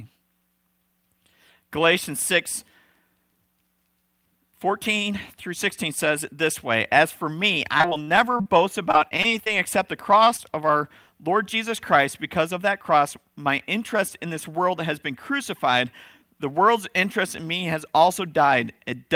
Galatians 6 14 through 16 says it this way As for me, I will never boast about anything except the cross of our Lord Jesus Christ. Because of that cross, my interest in this world has been crucified the world's interest in me has also died. It